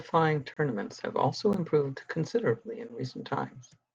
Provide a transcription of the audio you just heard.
qualifying tournaments have also improved considerably in recent times.